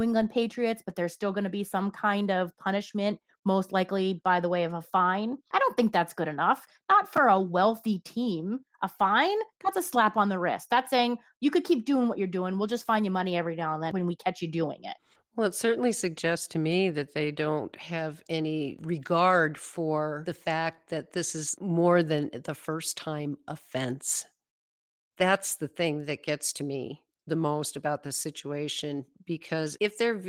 England Patriots, but there's still going to be some kind of punishment, most likely by the way of a fine. I don't think that's good enough, not for a wealthy team a fine, that's a slap on the wrist. That's saying you could keep doing what you're doing. We'll just find you money every now and then when we catch you doing it. Well, it certainly suggests to me that they don't have any regard for the fact that this is more than the first time offense. That's the thing that gets to me the most about the situation because if they're